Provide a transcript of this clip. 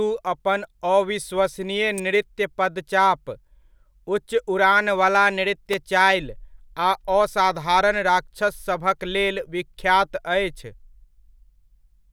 अपन अविश्वसनीय नृत्य पदचाप, उच्च उड़ानवला नृत्य चालि आ असाधारण राक्षससभक लेल विख्यात अछि।